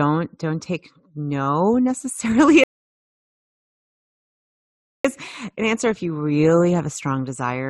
don't don't take no necessarily as an answer if you really have a strong desire